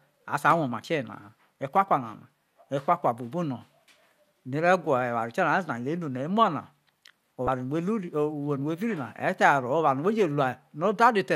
a sai woma tioye na ha ekwa kwa nana yo̠ ekwakwa buobu no̠ ne re gwa eware utioye na ze na yo oware no wo w ri na othia eroho yo̠ oware no̠ wo je lu ai no o da ri te